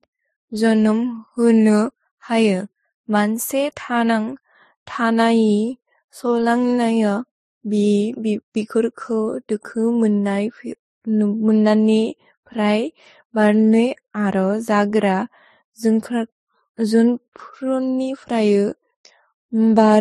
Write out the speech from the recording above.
द्जोनुमु हुनु हयु। मन्से थनयि सोलन्ग् नय बिकुर्कु दुकु मुननि प्रए बर्ने अरो जाग्र द्जुन्पुरुनि फ्रए